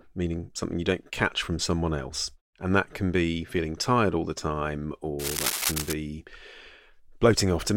meaning something you don't catch from someone else, and that can be feeling tired all the time, or that can be bloating after